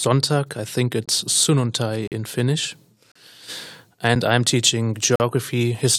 Sonntag. I think it's Sununtai in Finnish. And I'm teaching geography, history,